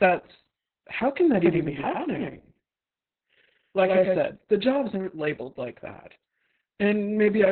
That's. How can that even be happening? Like I said, the jobs aren't labeled like that. And maybe I